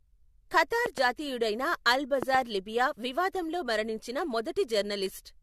Qatar జాతీయుడైన Al Jaber Libya వివాదంలో మరణించిన మొదటి జర్నలిస్ట్.